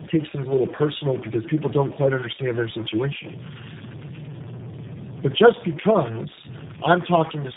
takes things a little personal because people don't quite understand their situation. But just because I'm talking to